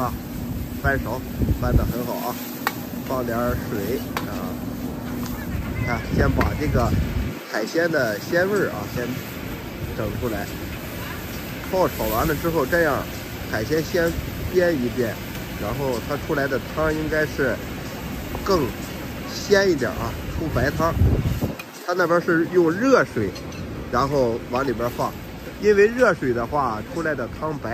啊，翻勺翻的很好啊，放点水啊，看，先把这个海鲜的鲜味儿啊，先整出来。爆炒完了之后，这样海鲜先煸一煸，然后它出来的汤应该是更鲜一点啊，出白汤。它那边是用热水。然后往里边放，因为热水的话出来的汤白。